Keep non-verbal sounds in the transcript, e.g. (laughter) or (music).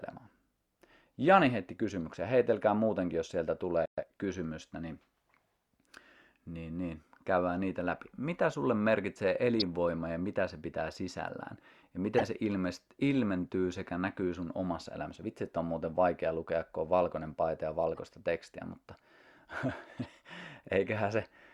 Jani heitti kysymyksiä. Heitelkää muutenkin, jos sieltä tulee kysymystä, niin, niin, niin käydään niitä läpi. Mitä sulle merkitsee elinvoima ja mitä se pitää sisällään? Ja miten se ilmest, ilmentyy sekä näkyy sun omassa elämässä? Vitsi, että on muuten vaikea lukea, kun on valkoinen paita ja valkoista tekstiä, mutta (laughs) eiköhän, se,